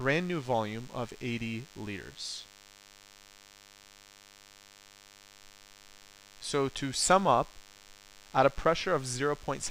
brand new volume of 80 liters. So to sum up, at a pressure of 0.75